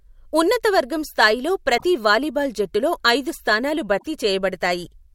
ఉన్నత వర్గం స్థాయిలో ప్రతి వాలీబాల్ జట్టులో ఐదు స్థానాలు భర్తీ చేయబడతాయి.